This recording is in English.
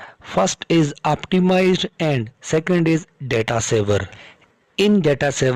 first is optimized and second is data saver in data saver,